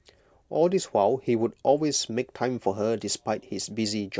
all this while he would always make time for her despite his busy job